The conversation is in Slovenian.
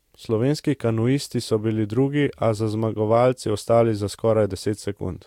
Slovenski kanuisti so bili drugi, a so za zmagovalci zaostali za skoraj deset sekund.